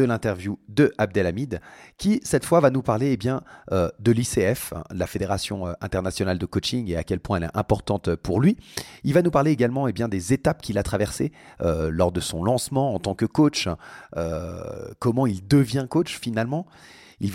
l'interview de Abdelhamid, qui cette fois va nous parler et eh bien, euh, de l'ICF, hein, la Fédération euh, internationale de coaching, et à quel point elle est importante pour lui. Il va nous parler également et eh bien, des étapes qu'il a traversées lors de son lancement en tant que coach, hein, comment il devient coach finalement. Il